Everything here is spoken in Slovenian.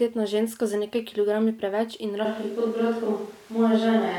ženska z nekaj kilogrami preveč in rahlim podbradkom, moja žena je.